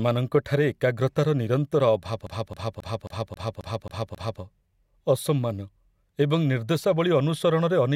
ସେମାନଙ୍କଠାରେ ଏକାଗ୍ରତାର ନିରନ୍ତର ଅଭାବ, ଅସମ୍ମାନ, ଏବଂ ନିର୍ଦ୍ଦେଶାବଳୀ ଅନୁସରଣରେ